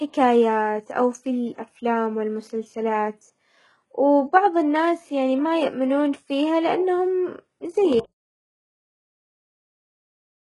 حكايات او في الافلام والمسلسلات، وبعض الناس يعني ما يؤمنون فيها لانهم زيي،